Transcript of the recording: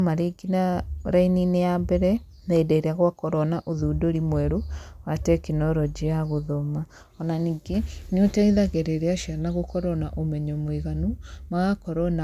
marĩ nginya raini-inĩ ya mbere hĩndĩ ĩrĩa gwakorwo na ũthundũri mwerũ wa tekinoronjĩ ya gũthoma. Ona ningĩ nĩ ũteithagĩrĩria ciana gũkorwo na ũmenyo mũiganu magakorwo